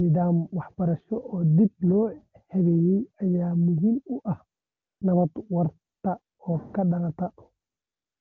Nidaam waxbarasho oo dib loo habeeyey ayaa muhiim u ah nabad waarta oo ka dhalata .